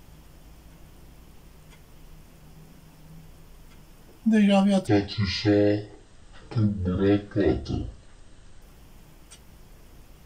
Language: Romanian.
Deja viața ți s-a tulburat toată.